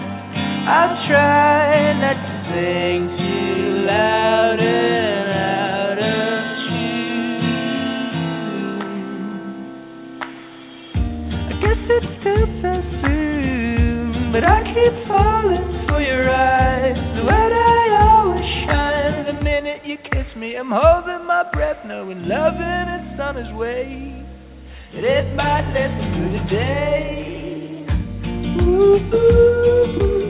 I'll try not to sing too loud and out of tune. I guess it's still so soon, but I keep falling for your eyes. The way they always shine. The minute you kiss me, I'm holding my breath, knowing loving it's on its way. It might last me through the day. Ooh, ooh.